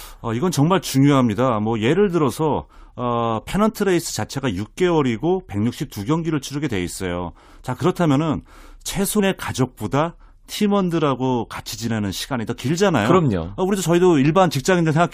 어, 이건 정말 중요합니다. 뭐 예를 들어서 어, 페넌트 레이스 자체가 6개월이고 162경기를 치르게 돼 있어요. 자 그렇다면은 최소한 본인의 가족보다 팀원들하고 같이 지내는 시간이 더 길잖아요. 그럼요. 어, 우리도 저희도 일반 직장인들 생각해